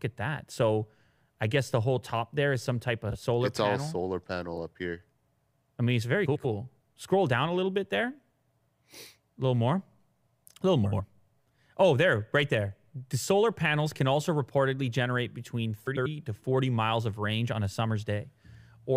at that. So, I guess the whole top there is some type of solar. It's panel. all solar panel up here. I mean, it's very cool. Scroll down a little bit there. A little more. A little more. Oh, there, right there. The solar panels can also reportedly generate between 30 to 40 miles of range on a summer's day, or